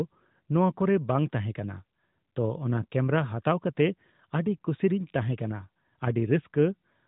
ᱱᱚᱣᱟ ᱠᱚᱨᱮ ᱵᱟᱝ ᱛᱟᱦᱮᱸ ᱠᱟᱱᱟ ᱾ᱛᱚ ᱚᱱᱟ ᱠᱮ ᱢᱮᱨᱟ ᱦᱟᱛᱟᱣ ᱠᱟᱛᱮ ᱟᱹᱰᱤ ᱠᱩᱥᱤ ᱨᱤᱧ ᱛᱟᱦᱮᱸ ᱠᱟᱱᱟ ᱟᱹᱰᱤ ᱨᱟᱹᱥᱠᱟ,